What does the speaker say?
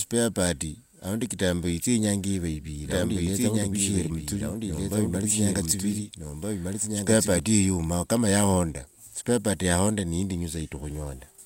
spare part aundi kitamboo itsie inyanga iva iviyire. Aundi kitamboo yitse inyanga iva iviyire, aundi iletsa aundi vushere mutsuli nomba imale tsinyanga tsiviri. spare part iyi iumayo kama ya honda, spare part ya honda ni indinyu sana khunyola